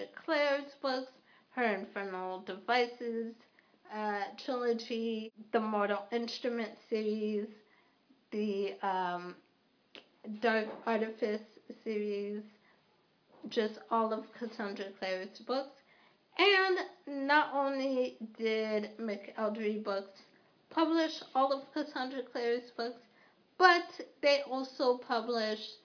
Clare's books, her Infernal Devices uh, trilogy, the Mortal Instrument series, the um, Dark Artifice series, just all of Cassandra Clare's books. And not only did McElderry Books publish all of Cassandra Clare's books, but they also published